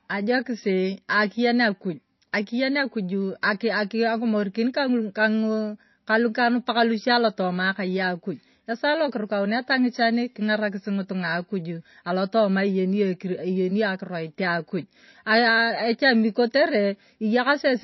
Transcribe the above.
ajokiji akiyen akuj, akiyen akuju akimorikin ka ng’ikanupak luchie alotoma akai akuju esa lukuruwakuneta ng’ichan king’arakis ng’itung’a akuju alotoma iyeniyong akiroi akuj echambi kotere iyakasi esi